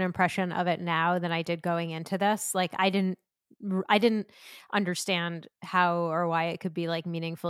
impression of it now than i did going into this like i didn't I didn't understand how or why it could be like meaningfully